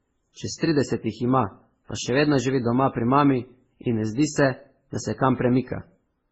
Čez trideset jih ima, pa še vedno živi doma pri mami in ne zdi se, da se kam premika.